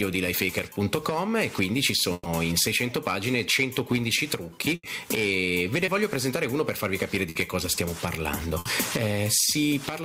di lifehaker.com e quindi ci sono in 600 pagine 115 trucchi e ve ne voglio presentare uno per farvi capire di che cosa stiamo parlando. Eh, si parla